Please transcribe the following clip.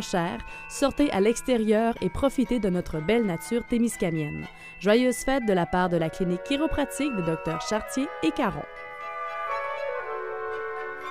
chers, sortez à l'extérieur et profitez de notre belle nature témiscamienne. Joyeuses fêtes de la part de la clinique chiropratique de Dr Chartier et Caron.